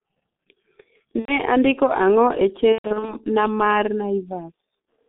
andiko ang`o e chendro na mar naivas